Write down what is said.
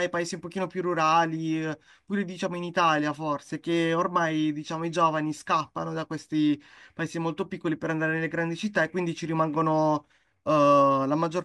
paesi un pochino più rurali, eh, pure diciamo in Italia forse, che ormai diciamo i giovani scappano da questi paesi molto piccoli per andare nelle grandi città e quindi ci rimangono eh, la maggior